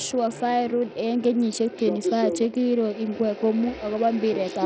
Joshua v Ruiz II: Eng saisiek 24 chekirus ingweny komugul ab mbiret